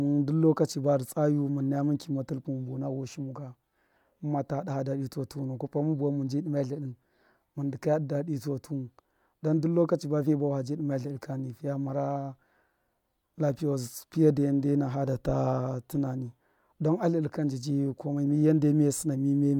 domin duk lokachi badṫ tsa yum un kima tilpṫ mun buna voshimu ka mumma daha pṫyatu don duk lokachi ba fiya bahu fabi dṫme tladṫ kani fiya mara lapiye wale fiye da yande na hada ta tsammani don atladṫ ka nji ji komai mi yande miye sṫna mi miyamiyeni,